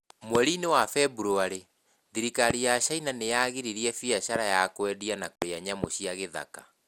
Mweri-inĩ wa Februarĩ, thirikari ya China nĩ yagiririe biacara ya kwendia na kũrĩa nyamũ cia gĩthaka.